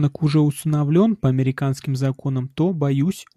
уже усыновлен по американским законам, то, боюсь,